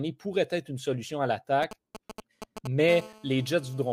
pourrait être une solution à l'attaque mais les Jets ne voudront